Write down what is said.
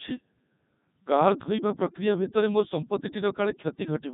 Car ଧୋଇବା ପ୍ରକ୍ରିୟା ଭିତରେ ମୋ ସମ୍ପତ୍ତିଟିର କାଳେ କ୍ଷତି ଘଟିବ।